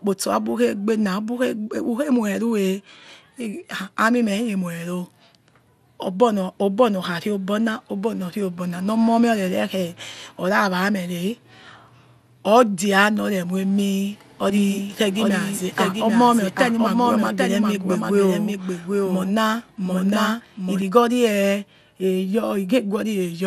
okpotso abukhegbena abuke ha ukhemueroe he he amime imoireo obona okhirio obona okhiro obona nor momeh rere he orawamere odura nor remoimi rori regimeh as he omomeh otenimenagiwa ma geremi egbe weo morna morna irigho rie eyor igegwor eyo